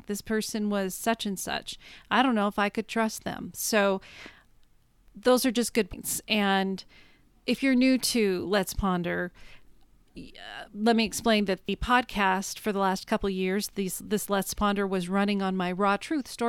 This person was such and such. I don't know if I could trust them. So those are just good points. And if you're new to Let's Ponder, let me explain that podcast for the last couple years, these, this Let's Ponder was running on my Raw Truth Stories